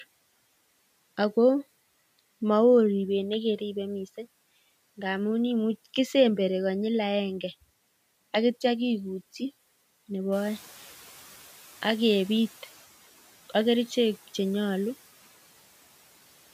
ako maoo ribet nekeribe miising' ngaamun kisemberi konyil aenge akitcha kikutchi nebo aeng' akebiit ak kerichek chenyolu